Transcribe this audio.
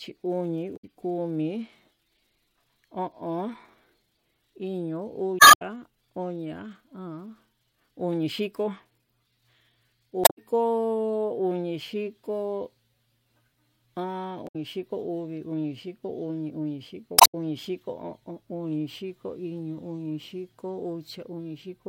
komi, o'on, iño, uxia, oñia oon, oñixhiko, oñixhiko, oon, oñixhiko uvi, oñixhiko oñi, oñixhiko komixhiko o'on, komixhiko iño, oñichiko uxi, uñixhiko